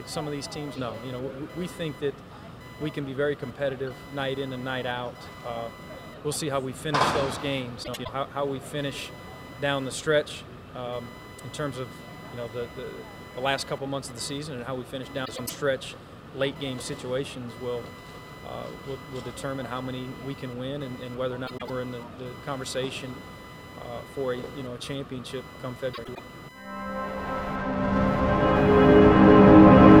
some of these teams? No. You know, we, we think that we can be very competitive night in and night out. Uh, we'll see how we finish those games. You know, how, how we finish down the stretch. Um, in terms of you know the, the, the last couple months of the season and how we finish down the stretch, late game situations will uh, will, will, determine how many we can win and, and whether or not we're in the, the conversation uh, for a you know a championship come February.